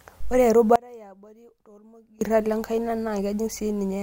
Ore erubata lenkaina naa kejing' sii ninye